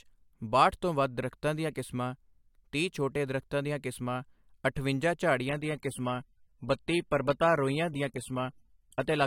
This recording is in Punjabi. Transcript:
ਬਾਹਠ ਤੋਂ ਵੱਧ ਦਰੱਖਤਾਂ ਦੀਆਂ ਕਿਸਮਾਂ, ਤੀਹ ਛੋਟੇ ਦਰੱਖਤਾਂ ਦੀਆਂ ਕਿਸਮਾਂ, ਅਠਵੰਜਾ ਝਾੜੀਆਂ ਦੀਆਂ ਕਿਸਮਾਂ, ਬੱਤੀ ਪਰਬਤਾਰੋਹੀਆਂ ਦੀਆਂ ਕਿਸਮਾਂ ਅਤੇ